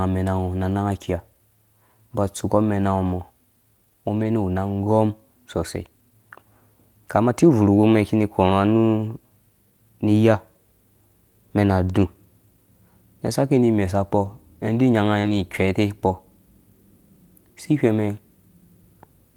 amɛna ngo na nang akiha ba tsuku amɛna ngo mɔ ngɔ mɛnu wu na agɔm sosai kama ti bvur wumen kini korho nga nu iya mɛn adũmɛn saki ni. mesa kpɔ mɛndi nyanga ni kwete kpɔ si whɛng mɛn